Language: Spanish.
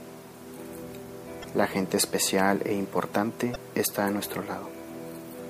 La gente especial e importante está a nuestro lado.